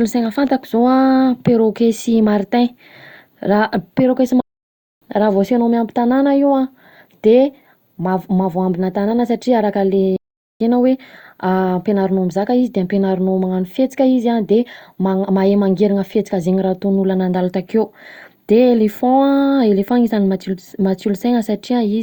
saina fantako zao an perroquet sy martin, raha perroquet sy raha vao asainao miambi-tanana io an de mavoambina tanàna satria araka le nozakena hoe an ampianarinao mizaka izy, de ampianarinao magnano fihetsika izy an de, mahay mangerina fihetsika zegny raha ataon’ny olona nandalo takeo, de éléphant an, éléphant agnisan'ny matsil- matsilo saina satria